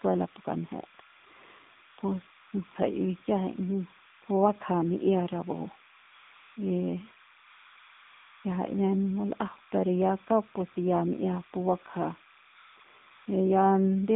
escuela pu kanjet pus jai kiajai pu bakja mi'ia rapu y kiajai bien ngul'ajau pero ya kauk pus ya mi'ia pu bakja y ya